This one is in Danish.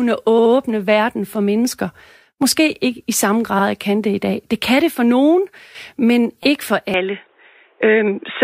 kunne åbne verden for mennesker, måske ikke i samme grad kan det i dag. Det kan det for nogen, men ikke for alle. Øhm,